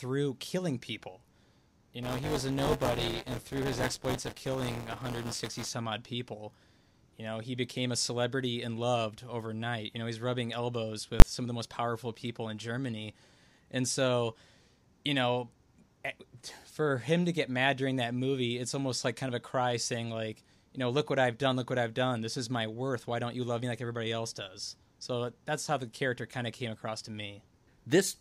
through killing people you know, he was a nobody, and through his exploits of killing 160 some odd people, you know, he became a celebrity and loved overnight. You know, he's rubbing elbows with some of the most powerful people in Germany. And so, you know, eh, for him to get mad during that movie, it's almost like kind of a cry saying, like, you know, look what I've done, look what I've done. This is my worth. Why don't you love me like everybody else does? So that's how the character kind of came across to me. This